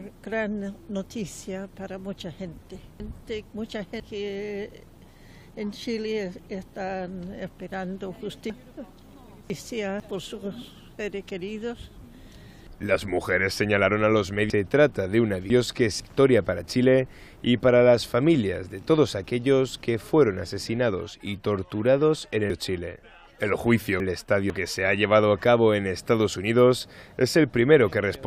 gran noticia para mucha gente, mucha gente que en Chile están esperando justicia por sus seres queridos. Las mujeres señalaron a los medios que se trata de una victoria para Chile y para las familias de todos aquellos que fueron asesinados y torturados en el Estadio Chile. El juicio que se ha llevado a cabo en Estados Unidos es el primero que